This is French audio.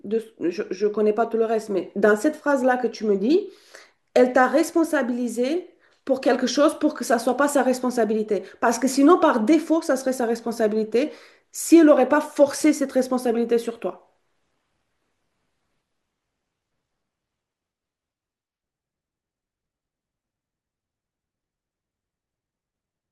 de, je ne connais pas tout le reste, mais dans cette phrase-là que tu me dis, elle t'a responsabilisé pour quelque chose pour que ça ne soit pas sa responsabilité. Parce que sinon, par défaut, ça serait sa responsabilité si elle n'aurait pas forcé cette responsabilité sur toi.